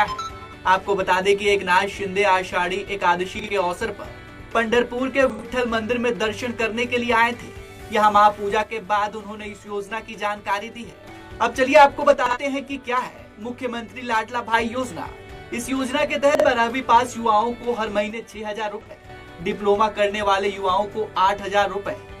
है आपको बता दें कि एक नाथ शिंदे आषाढ़ी एकादशी के अवसर पर पंडरपुर के विठल मंदिर में दर्शन करने के लिए आए थे यहाँ माँ पूजा के बाद उन्होंने इस योजना की जानकारी दी है अब चलिए आपको बताते हैं कि क्या है मुख्यमंत्री लाडला भाई योजना इस योजना के तहत बारहवीं पास युवाओं को हर महीने छह हजार रूपए डिप्लोमा करने वाले युवाओं को आठ हजार रूपए